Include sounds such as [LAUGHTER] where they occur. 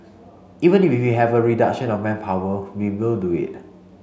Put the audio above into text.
even [UNINTELLIGIBLE] we have a reduction of manpower we will do it